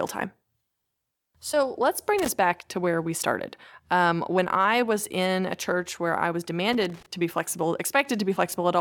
time. So let's bring this back to where we started. Um, when I was in a church where I was demanded to be flexible, expected to be flexible at